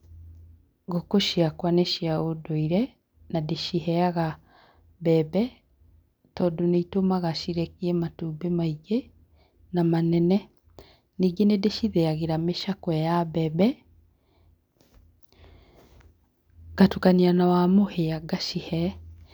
Ngũkũ ciakwa nĩ cia ũndũire na ndĩciheaga mbembe tondũ nĩ citũmaga cirekie matumbĩ maingĩ na manene, ningĩ nĩ ndĩcithĩagĩra mĩcakwe ya mbembe ngatukania na wa mũhĩa ngacihe,